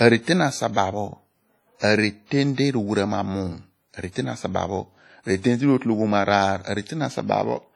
areten asaba pho areten di rowuraam ghan muum ko